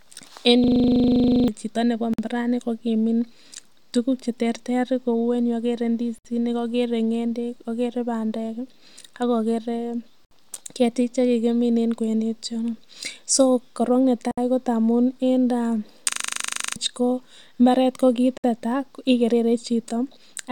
En chito nebo mbarani ko kimin tuugk che terter, kou en yu ogere ndisinik, ogere ng'endek, oger bandek, ak ogere ketik che kigimin en kwenet yu. So korong nnetai ko ngamun en village ko kiteta igerere chito